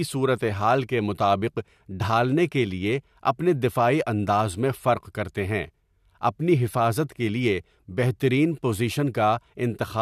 صورت حال کے مطابق ڈھالنے کے لیے اپنے دفاعی انداز میں فرق کرتے ہیں، اپنی حفاظت کے لیے بہترین پوزیشن کا انتخاب